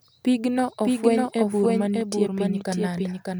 Piigno ofweny e bur ma nitie e piny